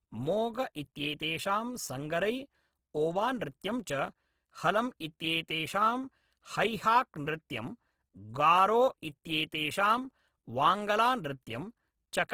मोग इत्येतेषां संगरै, ओवानृत्यं च, हलम् इत्येतेषां हैहाक्नृत्यं, गारो इत्येतेषां वाङ्गलानृत्यं,